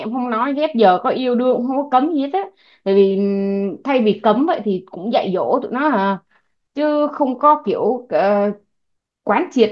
cũng không nói ghép giờ có yêu đương cũng không có cấm gì hết á tại vì ừm, thay vì cấm vậy thì cũng dạy dỗ tụi nó à chứ không có kiểu ờ, quán triệt